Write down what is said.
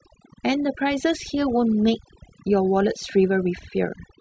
and the prices here won't make your wallet shrivel with fear